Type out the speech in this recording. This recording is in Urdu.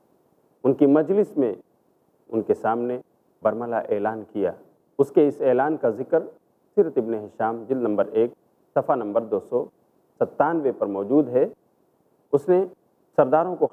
ان کی مجلس میں ان کے سامنے برملہ اعلان کیا اس کے اس اعلان کا ذکر سیرت ابن حشام جل نمبر ایک صفحہ نمبر دو سو ستانوے پر موجود ہے اس نے سرداروں کو